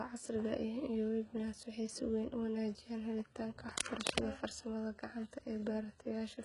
casriga ah iyo webinars waxay si weyn u wanaajiyaan helitaanka waxbarashada farsamada gacanta ee bartayaasha